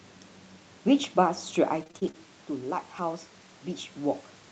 which bus should I take to Lighthouse Beach Walk